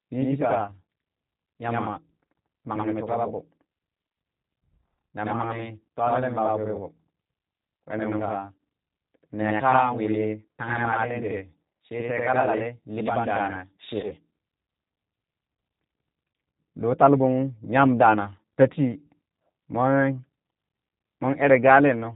yin shika yama mang mii tuka ɓoo na mangmi twale mii ɓakwe ɓoo, kwen nung ka nee kaa wili tanghe malee dee shee tee kalale, liɓan dana shee loo tal ɓoo ung nyam daana tatii, moon moon ere galee nu